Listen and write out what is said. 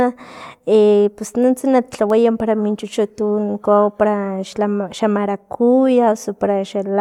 pus nuntsa na lhaway para mun chuchut para tu kawau xa- xamaracuya, osu para xa